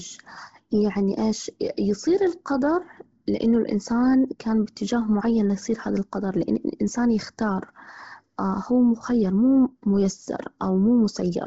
يعني إيش يصير القدر لأنه الإنسان كان باتجاه معين ليصير هذا القدر، لأن الإنسان يختار هو مخير مو ميسر أو مو مسير،